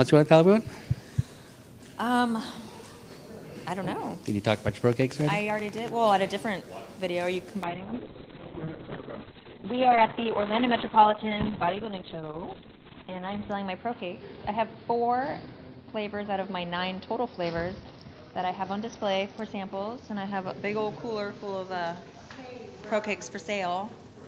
else you want to tell everyone? Um, I don't know. Did you talk about your cakes already? I already did. Well, at a different video, are you combining them? We are at the Orlando Metropolitan Bodybuilding Show, and I am selling my pro cakes. I have four flavors out of my nine total flavors that I have on display for samples, and I have a big old cooler full of uh, pro cakes for sale.